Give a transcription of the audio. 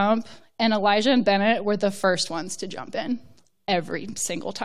dump, and Elijah and Bennett were the first ones to jump in every single